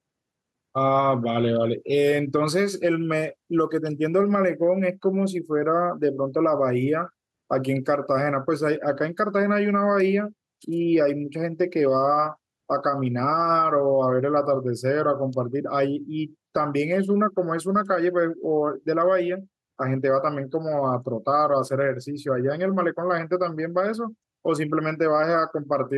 Ah, vale, vale. Eh, entonces, el me- lo que te entiendo del malecón es como si fuera de pronto la bahía aquí en Cartagena. Pues hay- acá en Cartagena hay una bahía y hay mucha gente que va a caminar o a ver el atardecer o a compartir ahí. Y también es una, como es una calle pues, o de la bahía, la gente va también como a trotar o a hacer ejercicio. Allá en el malecón la gente también va a eso o simplemente va a compartir